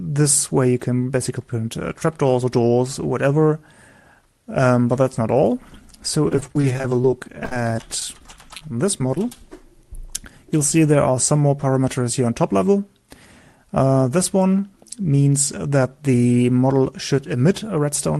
this way you can basically print uh, trapdoors or doors or whatever, um, but that's not all. So if we have a look at this model, you'll see there are some more parameters here on top level. Uh, this one means that the model should emit a redstone